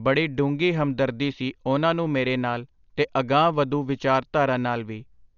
ਬੜੀ ਡੂੰਘੀ ਹਮਦਰਦੀ ਸੀ ਉਹਨਾਂ ਨੂੰ ਮੇਰੇ ਨਾਲ, ਤੇ ਅਗਾਂਹ-ਵਧੂ ਵਿਚਾਰਧਾਰਾ ਨਾਲ ਵੀ.